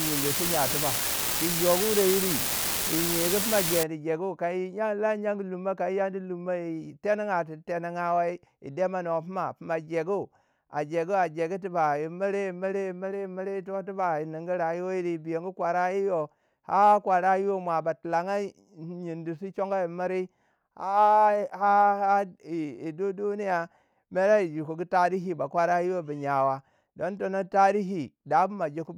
yindi si nya tiba. yi jouwure yiri yinyigu pima jendi jeku. Ka yi yana lumo ka andi lummo, yi tenaga tu tenangawei, yi demano fina. pima jegu a jegu a jegu tiba. yimiri yimiri yimiri yi miri ito tiba yi ningu rayuwa yir. yi buyanu kwara yiyo. har kwara yiyo mwa ba tilanga nyendi si chongu yi miri. kar- ha- ha yi dui duniya, mere yi jokungu tarihi bakwara yiro bu nyawa. don tono tarihi dabu majokugu